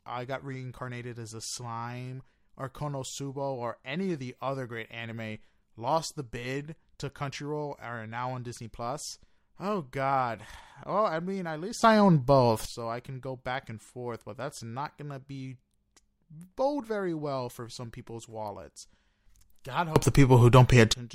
I got reincarnated as a slime? or Konosuba or any of the other great anime lost the bid to Crunchyroll and are now on Disney Plus. Oh God. Oh, I mean, at least I own both, so I can go back and forth. But that's not gonna be bode very well for some people's wallets. God help the people who don't pay attention